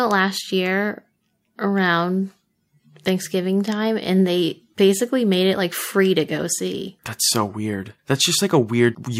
out last year around Thanksgiving time and they basically made it like free to go see. That's so weird. That's just like a weird